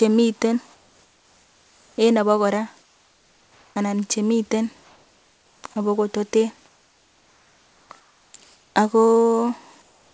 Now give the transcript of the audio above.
chemiten en abakora anan chemiten aba kototen. Ago